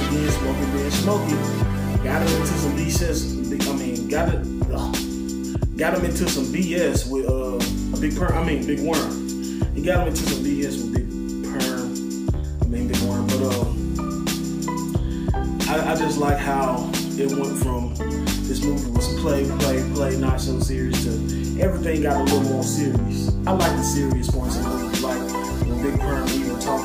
again, Smokey being Smokey, got him into some BS. I mean, got it. Got him into some BS with uh, a big perm. I mean, big worm. He got him into some BS with big perm. I mean, big worm. But uh, I, I just like how it went from this movie was play, play, play, not so serious to everything got a little more serious. I like the serious points in movies, like when Big Perm even talked